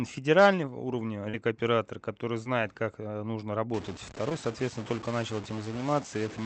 федеральный уровня рекоператор, который знает, как э, нужно работать, второй, соответственно, только начал этим заниматься, и это